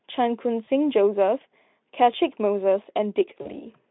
Chan Khun Sing Joseph Catchick Moses and Dick Lee